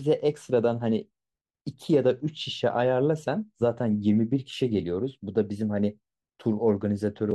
bize ekstradan hani 2 ya da 3 şişe ayarlasan zaten 21 kişi geliyoruz. Bu da bizim hani tur organizatörü